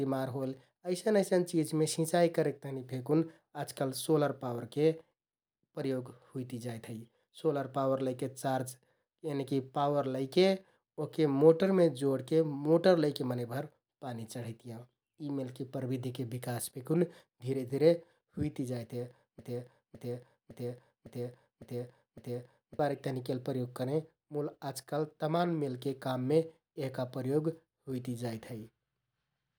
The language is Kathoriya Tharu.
सिमार होइल अइसन अइसन चिजमे सिंचाइ करेक तहनि फेकुन आजकाल सोलर पावरके प्रयोग हुइति जाइत है । सोलर पावर लैके चार्ज यनिकि पावर लैके ओहके मोटरमे जोडके मोटर लैके मनैंभर पानी चढैतियाँ । यि मेलके प्रविधिके बिकास फेकुन धिरे धिरे हुइति जाइत हे बारेक तहनि केल प्रयोग करें । मुल आजकाल तमाम मेलके काममे यहका प्रयोग हुइति जाइत है ।